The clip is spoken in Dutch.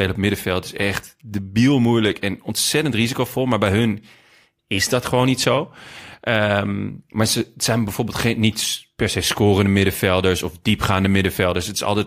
op middenveld is echt debiel moeilijk en ontzettend risicovol. Maar bij hun is dat gewoon niet zo. Ehm, maar ze zijn bijvoorbeeld geen, niet per se scorende middenvelders of diepgaande middenvelders. Het is altijd